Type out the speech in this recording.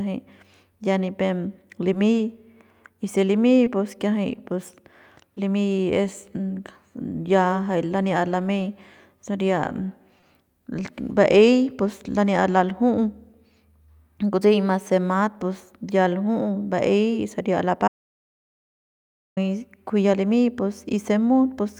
kiajay ya nipem limy y se limy pus kiajay pus limy es ya jay laniat lamey saria ba'ey pus laniat lalju'u kutsiñma se mat pus ya lju'u ba'ey y saria lapay kujuy ya limy pus y se mut pus